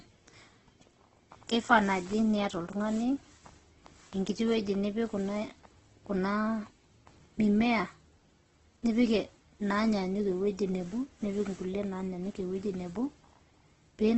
kifaa naji niata oltung'ani, enkiti weji nipik kuna mimea ,nipik inaanyanyuk ewueji nebo, nipik inkulie naanyanyuk ewueji nebo,